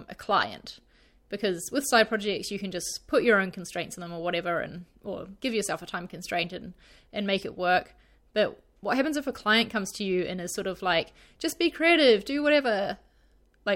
a client? Because with side projects, you can just put your own constraints on them or whatever, and or give yourself a time constraint and and make it work. But what happens if a client comes to you and is sort of like, just be creative, do whatever? Like,